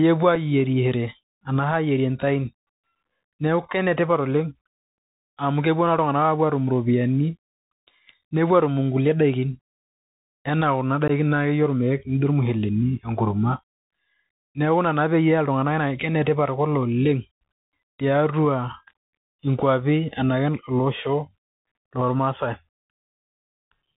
pepuo ayierishore arashu ayierie shai, neaku kenetipat oleng' amu kupuo naa ltung'anak atum kulie dakin anaa kuna dakin anaa enkurma ,neaku ina naa peya ltung'anak anaa netipat kule oleng' tiatua nkuapi arashu olosho lormaasai.